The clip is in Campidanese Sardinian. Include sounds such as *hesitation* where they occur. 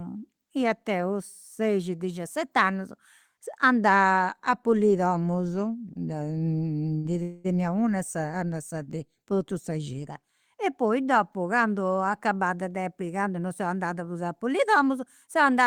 *hesitation* ia tenni u' seixi dexiaset'annus, andà a puliri is domus, ndi teniat una a sa dì, po totu sa cida, e poi dopu candu acabà de depi, candu non seu andada prus a puliri is domus, seu andada